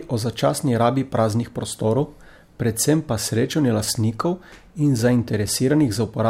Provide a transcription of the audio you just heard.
o začasni rabi praznih prostorov, predvsem pa srečanju lastnikov in zainteresiranih za uporabo